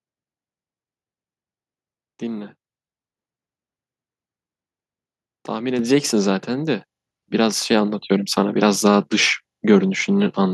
dinle. Tahmin edeceksin zaten de. Biraz şey anlatıyorum sana, biraz daha dış görünüşünü